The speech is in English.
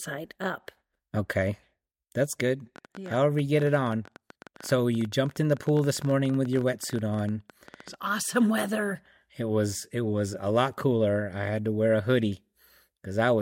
inside up. Okay. That's good. Yeah. However you get it on. So you jumped in the pool this morning with your wetsuit on. It's awesome weather. It was it was a lot cooler. I had to wear a hoodie because I was